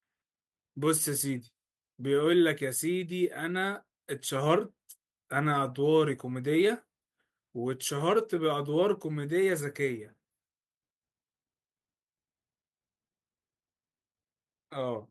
بص يا سيدي بيقول لك يا سيدي انا اتشهرت انا ادواري كوميدية واتشهرت بأدوار كوميدية ذكية اه